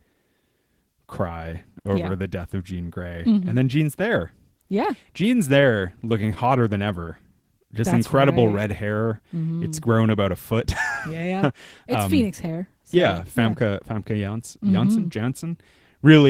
cry over yeah. the death of Jean Grey. Mm-hmm. And then Jean's there. Yeah. Jean's there looking hotter than ever. Just That's incredible right. red hair. Mm-hmm. It's grown about a foot. yeah, yeah. It's um, Phoenix hair. Yeah, Famke Famke Janssen, Jansen, Janssen. Really,